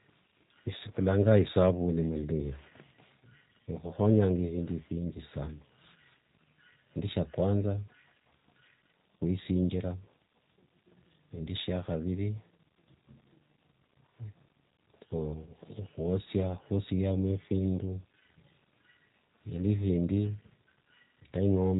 khulanganga isavuni mululukhya, ikhuhonyanga phindi phingi sana. shindu shia kwanza, khwishinjira, shindu shiakha viri khuosiriamo phidu. phindu phindi ata ingombe